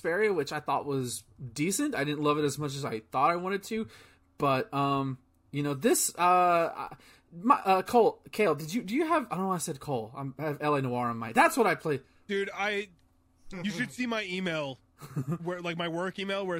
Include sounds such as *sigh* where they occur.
Vesperia, which I thought was decent. I didn't love it as much as I thought I wanted to, but um, you know this. Uh, my, uh, Cole, Kale, did you do you have? I don't know. I said Cole. I'm, I have L.A. Noire on my. That's what I play, Dude, I. You should see my email, *laughs* where like my work email, where